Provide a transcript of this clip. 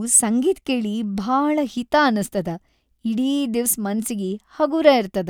ಸಂಗೀತ್‌ ಕೇಳಿ ಭಾಳ ಹಿತಾ ಅನಸ್ತದ ಇಡೀ ದಿವ್ಸ್‌ ಮನ್ಸಿಗಿ ಹಗೂರ ಇರ್ತದ.